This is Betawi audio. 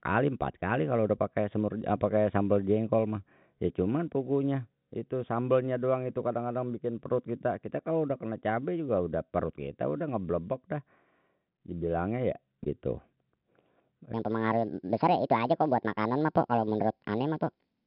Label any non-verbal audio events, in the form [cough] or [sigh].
kali empat kali kalau dah pake semur [hesitation] pake sambel jengkol mah, ya cuman puguhnya itu sambelnya doang itu kadang kadang bikin perut kita, kita kalau kena cabe juga udah perut kita udah ngeblebek dah, dibilangnya ya gitu yang mempengaruhi besar ya itu aja kok buat makanan mah pok kalau menurut ane mah pok